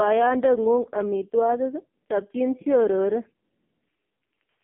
boyode'nguk omitwokik, chopchin siorore